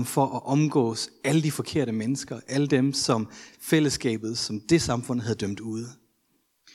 for at omgås alle de forkerte mennesker, alle dem som fællesskabet, som det samfund havde dømt ude.